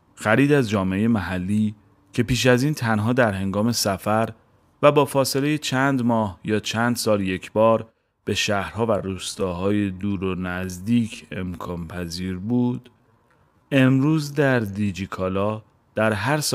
خرید از جامعه محلی که پیش از این تنها در هنگام سفر و با فاصله چند ماه یا چند سال یک بار به شهرها و روستاهای دور و نزدیک امکان پذیر بود امروز در دیجیکالا در هر